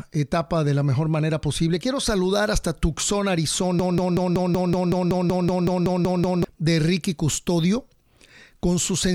etapa de la mejor manera posible. Quiero saludar hasta Tucson, Arizona, de Ricky Custodio con su